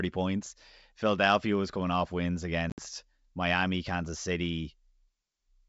points. Philadelphia was coming off wins against Miami, Kansas City,